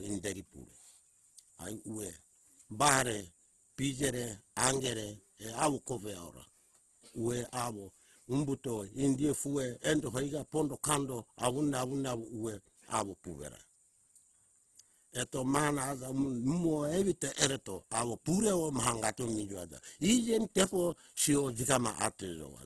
inderi pure ai uwe ba re pije re angere eau kove aura uwe awo umbuto indi fue enjo jogo iga pondo kando awun awun awue awo puera eto mana aja umun mumue evito ereto awo pureo mahangatu miro aja iji eni tepo siwo jingama ate jo